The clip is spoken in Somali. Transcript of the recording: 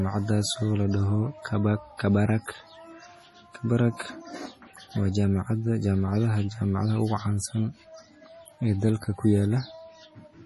ladoho kabarak waa kuwa oogu cansan